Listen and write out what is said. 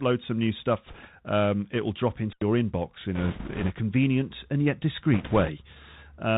upload some new stuff, um, it will drop into your inbox in a in a convenient and yet discreet way.